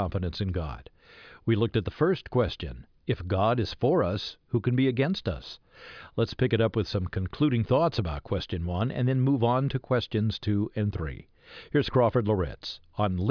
confidence in God. We looked at the first question If God is for us, who can be against us? Let's pick it up with some concluding thoughts about question 1 and then move on to questions 2 and 3. Here's Crawford Loritz on